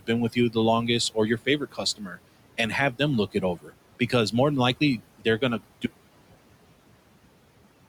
been with you the longest or your favorite customer and have them look it over because more than likely they're going to do